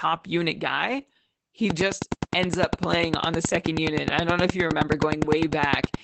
top unit guy. He just ends up playing on the second unit. I don't know if you remember going way back,